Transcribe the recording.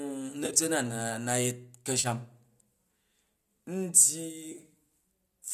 na̱byen nana yet ka̱sham, n dyyi